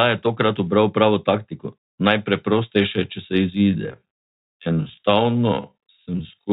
je tokrat ubral pravo taktiko, najpreprostejše, če se izide: "Enostavno sem